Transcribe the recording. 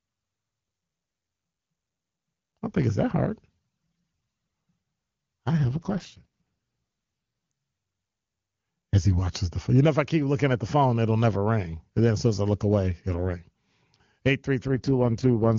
I don't think it's that hard. I have a question. As he watches the phone. You know, if I keep looking at the phone, it'll never ring. And then as soon as I look away, it'll ring. 833-212-1017